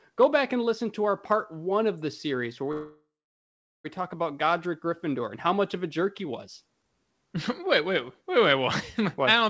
go back and listen to our part one of the series where we talk about Godric Gryffindor and how much of a jerk he was. wait, wait, wait, wait, wait. what? I don't